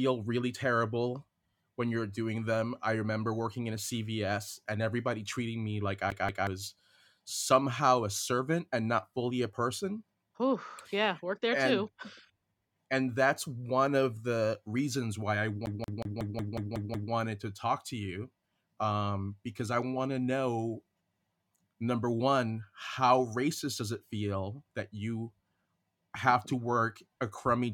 feel really terrible when you're doing them. I remember working in a CVS and everybody treating me like I was somehow a servant and not fully a person. Oh yeah, work there and, too. And that's one of the reasons why I wanted to talk to you, um, because I want to know number one, how racist does it feel that you have to work a crummy